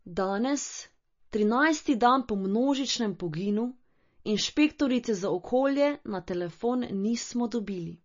Danes, trinajsti dan po množičnem poginu, inšpektorice za okolje na telefon nismo dobili.